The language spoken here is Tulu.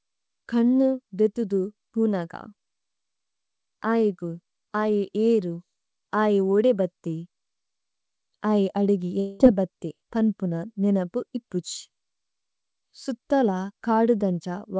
കന്നു ദേതുദു പുനഗ। അഏഗു അഏ ഏരു അഏ ഓദേ ബത്തി, അഏ അദഗി ബത്തി പന്പുന നേനപു ഇപുഛി। സുതല കദുദന്ഛ